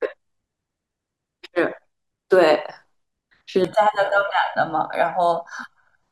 是，对，是家的刚赶的嘛。然后